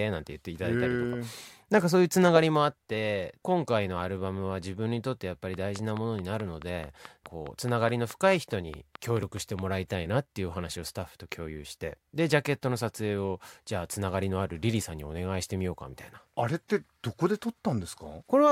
てなんて言っていただいたりとかなんかそういうつながりもあって今回のアルバムは自分にとってやっぱり大事なものになるのでこうつながりの深い人に協力してもらいたいなっていう話をスタッフと共有してでジャケットの撮影をじゃあつながりのあるリリさんにお願いしてみようかみたいなあれってどこで撮ったんですかこれ